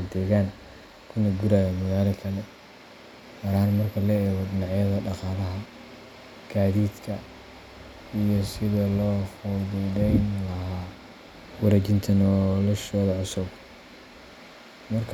deegaan kuna guuraya magaalo kale, gaar ahaan marka laga eego dhinacyada dhaqaalaha, gaadiidka, iyo sidii loo fududeyn lahaa wareejinta noloshooda cusub. Marka